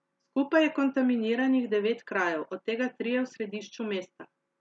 Skupaj je kontaminiranih devet krajev, od tega trije v središču mesta.